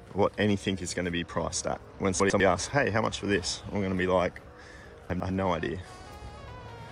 what anything is going to be priced at. When somebody asks, hey, how much for this? I'm going to be like, I have no idea.